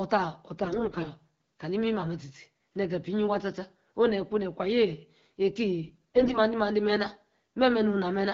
ta anu-kaleyi kali-imimer-amer, tie-tie, ne-gret epa iyi-yi wan, sta-sta, oh ne-ku, ayeh, ekie-ezi-mande-mande, mena, memenu-na mena,